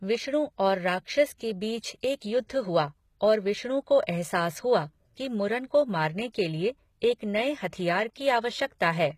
विष्णु और राक्षस के बीच एक युद्ध हुआ और विष्णु को एहसास हुआ कि मुरन को मारने के लिए एक नए हथियार की आवश्यकता है।